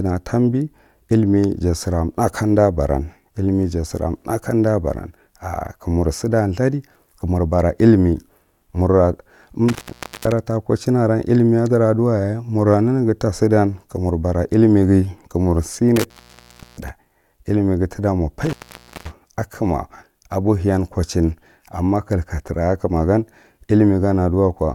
a tambi, illimi ja sira thá kada baram, illimi ja sira thá kanda baran, ar ka mur sida thughdi ka mur bara illimi mura umdira aran ta kochin aran illimian witiwaya mura neneghi tasidan ka mur bara illimighi ka mur sine illimighi tita mo a kamma aboheyan kochin amma kithura